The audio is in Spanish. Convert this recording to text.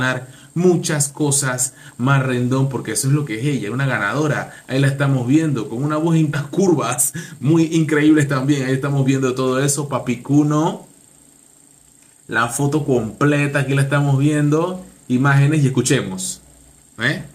ganar muchas cosas más Rendón, porque eso es lo que es ella, una ganadora. Ahí la estamos viendo, con una voz increíble, unas curvas muy increíbles también. Ahí estamos viendo todo eso, Papicuno. La foto completa, aquí la estamos viendo. Imágenes y escuchemos. ¿eh?